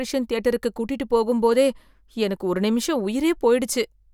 operation தியேட்ருக்கு கூட்டிட்டு போகும் போதே எனக்கு ஒரு நிமிஷம் உயிரே போயிடுச்சு